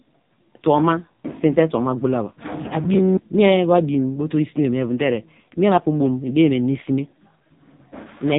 sin te tuo ba gbola ba, mei wa bim bo te i sme bei bo mina-apu bo ibie en e sme. ina